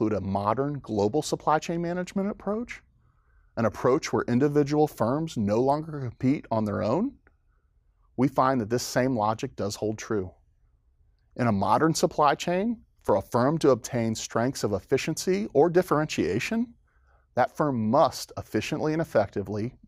a modern global supply chain management approach, an approach where individual firms no longer compete on their own, we find that this same logic does hold true. In a modern supply chain, for a firm to obtain strengths of efficiency or differentiation, that firm must efficiently and effectively